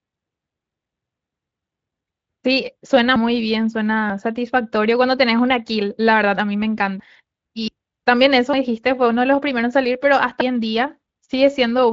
Sí, suena muy bien, suena satisfactorio cuando tenés una kill, la verdad, a mí me encanta. Y también eso, dijiste, fue uno de los primeros en salir, pero hasta hoy en día sigue siendo